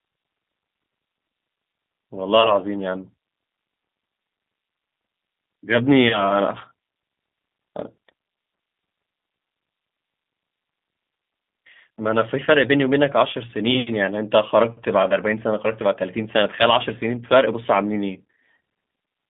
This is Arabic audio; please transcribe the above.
والله العظيم يا عم يا ابني آه، ما انا في فرق بيني وبينك 10 سنين يعني انت خرجت بعد 40 سنة خرجت بعد 30 سنة تخيل 10 سنين فرق بص عاملين ايه